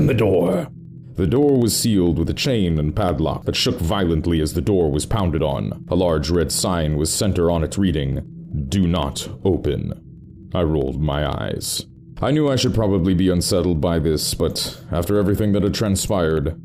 the door! The door was sealed with a chain and padlock that shook violently as the door was pounded on. A large red sign was center on it reading, Do not open. I rolled my eyes. I knew I should probably be unsettled by this, but after everything that had transpired,